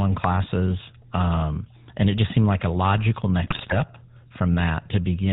classes um, and it just seemed like a logical next step from that to begin